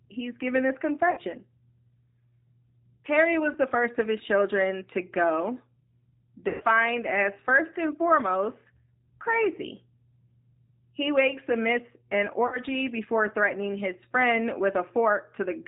he's given this confession perry was the first of his children to go defined as first and foremost crazy he wakes amidst an orgy before threatening his friend with a fork to the